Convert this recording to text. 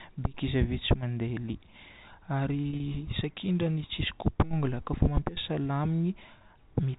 beky izy ave tsy mandeha li ary sakindrana izy tsisy coupe-ongle koafa mampiasa lame